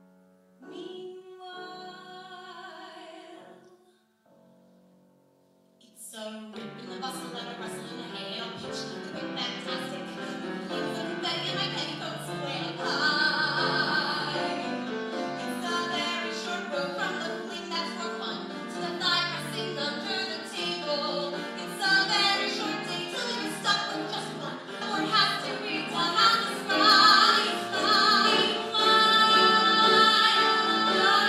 So, and a rustle in AALP, she could be fantastic. You look better in my petticoats, way